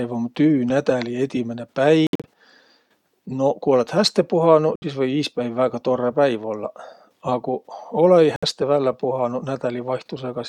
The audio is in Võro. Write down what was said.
um tüünädäli edimäne päiv. Noq, ku olõt häste puhanuq, sis või iispäiv väega torrõ päiv ollaq, a ku olõ-õi häste vällä puhanuq nädälivaihtusõgaq,